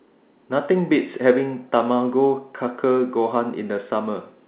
Nothing Beats having Tamago Kake Gohan in The Summer